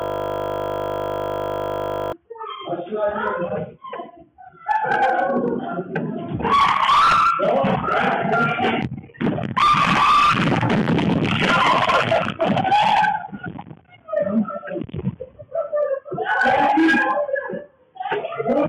Aşağıya Devam.